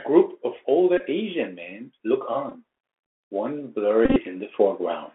group of older Asian men look on, one blurry in the foreground.